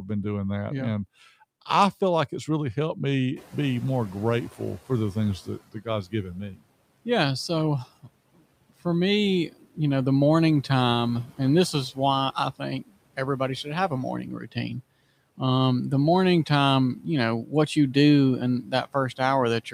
I've been doing that, yeah. and I feel like it's really helped me be more grateful for the things that, that God's given me. Yeah. So for me, you know, the morning time, and this is why I think everybody should have a morning routine. Um, the morning time, you know, what you do in that first hour that